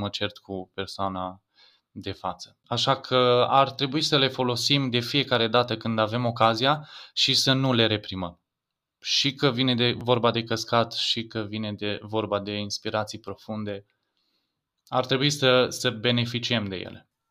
mă cert cu persoana de față. Așa că ar trebui să le folosim de fiecare dată când avem ocazia și să nu le reprimăm. Și că vine de vorba de căscat, și că vine de vorba de inspirații profunde, ar trebui să, să beneficiem de ele.